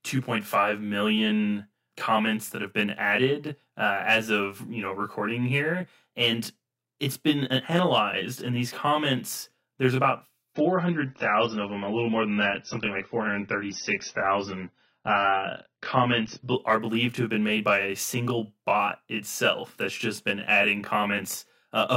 2.5 million comments that have been added uh, as of you know recording here, and it's been analyzed. And these comments, there's about 400,000 of them, a little more than that, something like 436,000 uh, comments b- are believed to have been made by a single bot itself that's just been adding comments uh,